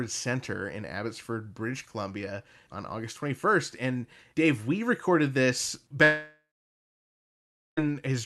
Center in Abbotsford, British Columbia on August 21st. And Dave, we recorded this backstage. in his